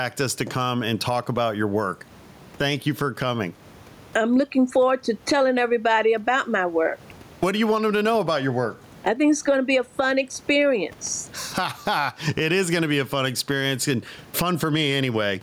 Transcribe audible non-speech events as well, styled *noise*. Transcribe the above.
practice to come and talk about your work. Thank you for coming. I'm looking forward to telling everybody about my work. What do you want them to know about your work? I think it's going to be a fun experience. *laughs* it is going to be a fun experience and fun for me anyway.